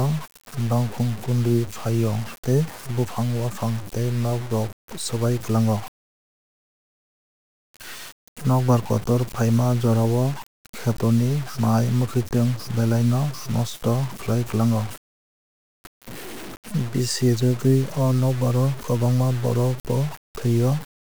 no bangkhung kundri fai o tei bufang wafang tei nog rok swbai kwlango. Nokbar kotor faima jorao kheto ni mai mwkhwtwng belai no nosto khlai kwlango. Bisi rwgwui o nokbar o kwbangma borok bo thwui o